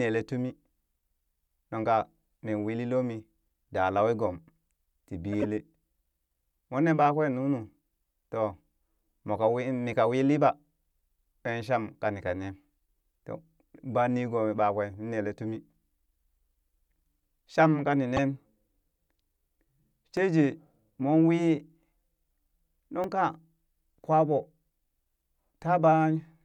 nele tumi nungka min wili lomi da lawe gom ti biyele, mon ne ɓakwe nunu to moka wii mika wi liɓa kween sham ka nika nem, ba nigomi ɓakwe min nele tumi, sham ka ni neem sheje, moon wii nunkan kwaboo taa